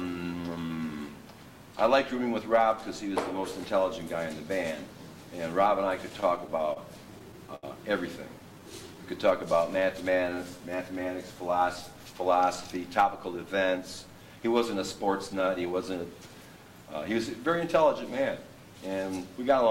Um, I liked rooming with Rob because he was the most intelligent guy in the band. And Rob and I could talk about uh, everything could talk about mathematics, mathematics philosophy, topical events. He wasn't a sports nut. He wasn't. Uh, he was a very intelligent man, and we got